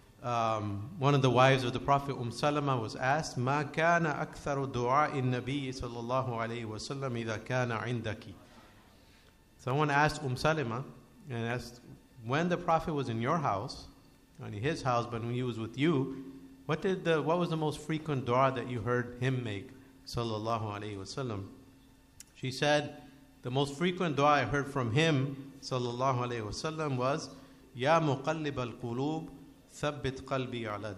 Um, one of the wives of the Prophet Umm Salama was asked, ما كان أكثر دعاء النبي صلى الله عليه وسلم إذا كان عندك Someone asked Umm Salama and asked, when the Prophet was in your house, in his house, but when he was with you, what did the what was the most frequent dua that you heard him make, sallallahu alaihi wasallam? She said, the most frequent dua I heard from him, sallallahu alaihi wasallam, was, Ya muqallib al qulub, thabbit qalbi ala